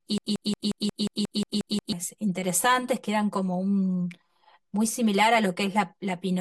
interesantes, quedan como un, muy similar a lo que es la, la